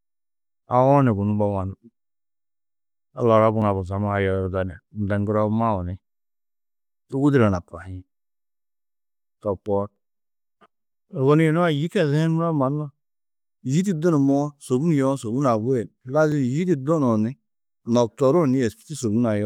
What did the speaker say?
Auũ gunú mbo mannu. Alla Robinaa busamma ha yodurdo ni de ŋgiroo mau ni wûduro naa kohiĩ. To koo, ôwonni yunu yî keziĩ muro mannu yî di dunumoo, sôbun yewo, sôbun-ã guyunú. Lazim yî di dunuũ ni nobtoruũ ni êski di sôbun-ã yewo,